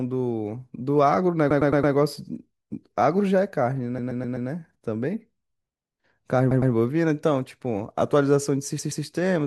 do, do agro, negócio. Agro já é carne, né? Também. Carne bovina. Então, tipo, atualização de sistemas,